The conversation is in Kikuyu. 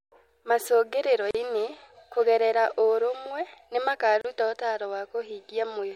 Macũngĩrĩro-inĩ, kũgerera ũrũmwe, nĩ makaaruta ũtaaro wa kũhingia